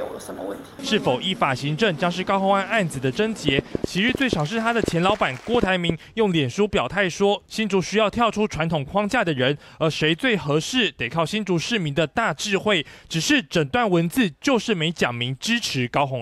有了什么问题。是否依法行政将是高宏安案子的症结。其实最少是他的前老板郭台铭用脸书表态说，新竹需要跳出传统框架的人，而谁最合适得靠新竹市民的大智慧。只是整段文字就是没讲明支持高宏